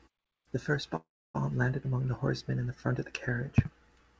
The first bomb landed among the horsemen in front of the carriage.